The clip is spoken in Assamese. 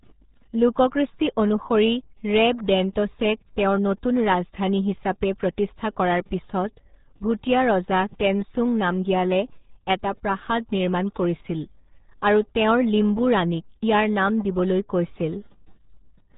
লোককৃষ্টি অনুসৰি, ৰেবডেণ্টছেক তেওঁৰ নতুন ৰাজধানী হিচাপে প্ৰতিষ্ঠা কৰাৰ পিছত, ভূটীয়া ৰজা টেনচুং নামগিয়ালে এটা প্ৰাসাদ নিৰ্মাণ কৰিছিল আৰু তেওঁৰ লিম্বু ৰাণীক ইয়াৰ নাম দিবলৈ কৈছিল।